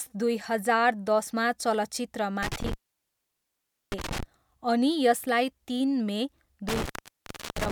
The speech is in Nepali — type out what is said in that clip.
दुई हजार दसमा चलचित्रमाथि अनि यसलाई तिन मे, तेह्रमा